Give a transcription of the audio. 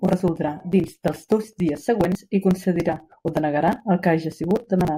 ho resoldrà dins dels dos dies següents i concedirà o denegarà el que haja sigut demanat.